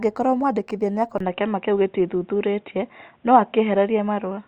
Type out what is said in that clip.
angĩkorwo mwandĩkĩthĩa nĩakona kĩama kĩũ gitĩethũthũrĩtĩe no akĩehererĩe marũa